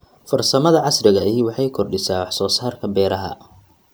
Farsamada casriga ahi waxay kordhisaa wax soo saarka beeraha.